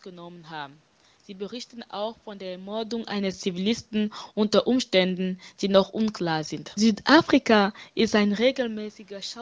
festgenommen haben. Sie berichten auch von der Ermordung eines Zivilisten unter Umständen, die noch unklar sind. Südafrika ist ein regelmäßiger